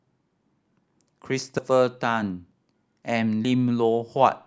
Christopher Tan and Lim Loh Huat